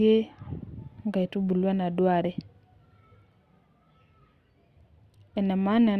nkaitubulu enaduoo are. ene maana